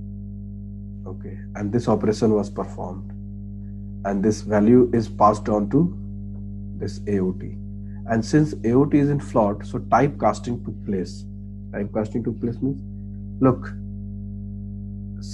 okay and this operation was performed and this value is passed on to this AOT. And since AOT is in float, so typecasting took place. Typecasting took place means, look,